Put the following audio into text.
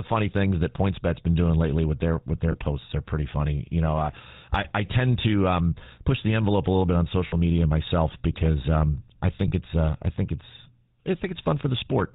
funny things that PointsBet's been doing lately with their with their posts are pretty funny. You know, uh, I I tend to um, push the envelope a little bit on social media myself because um, I think it's uh, I think it's I think it's fun for the sport,